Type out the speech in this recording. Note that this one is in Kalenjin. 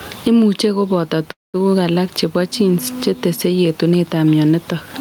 Imuche koboto tuguk alak chebo genes chetese yetunet ab myonitok